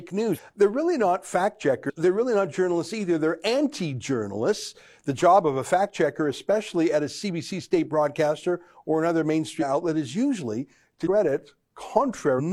news. They're really not fact checkers. They're really not journalists either. They're anti journalists. The job of a fact checker, especially at a CBC state broadcaster or another mainstream outlet, is usually to discredit contrary